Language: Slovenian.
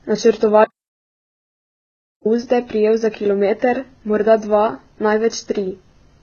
Načrtovali uzde prijel za kilometer, morda dva, največ tri.